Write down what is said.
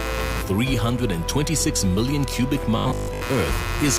326 million cubic miles of the earth is